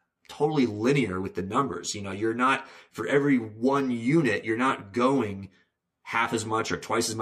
totally linear with the numbers. You know, you're not, for every one unit, you're not going half as much or twice as